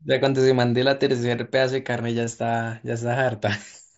Ya cuando se mande la tercer pedazo de carne ya está, ya está harta.